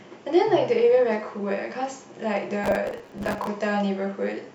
and then like the area very cool leh cause like the Dakota neighbourhood